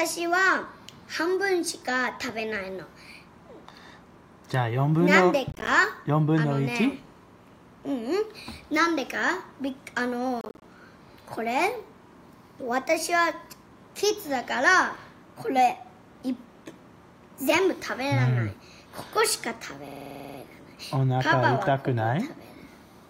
は半分しか食べないのじゃあ4分のなんでか4分の 1? の、ね、うんなんでかびあのこれ私はキッズだからこれい全部食べらない、うん、ここしか食べらないお腹痛くない